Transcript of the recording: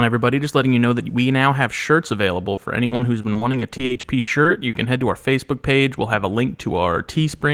everybody? Just letting you know that we now have shirts available for anyone who's been wanting a THP shirt. You can head to our Facebook page. We'll have a link to our Teespring